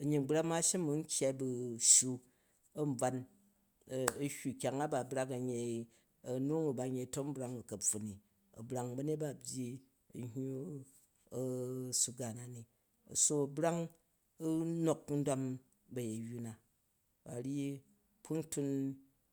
muyyi gbram u a shim n kyya bu ssha am brwan ahywu kyang a ba brak am yu amrangu ban yei yom brown u kapffun ni, a brang banyet ba a byyi nhyuu u – suga na ni, so brang nok n dwan m bayuyyu na a ryyi kpung tun